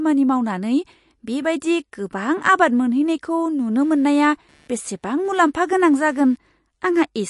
खामानि मावनानै बे बायदि गोबां आबाद मोनहैनायखौ नुनो मोन्नाया बेसेबां मुलाम्फा गोनां जागोन आंहा